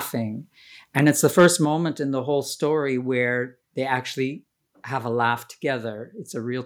laughing. And it's the first moment in the whole story where they actually have a laugh together. It's a real